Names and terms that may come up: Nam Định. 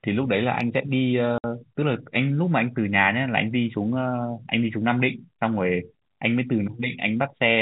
thì lúc đấy là anh sẽ đi ờ, tức là anh lúc mà anh từ nhà nhá là anh đi xuống ờ, anh đi xuống Nam Định xong rồi anh mới từ Nam Định anh bắt xe